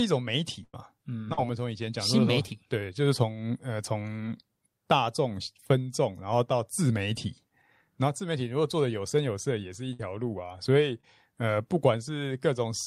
一种媒体嘛。嗯，那我们从以前讲新媒体，对，就是从呃从大众分众，然后到自媒体，然后自媒体如果做的有声有色，也是一条路啊。所以呃，不管是各种实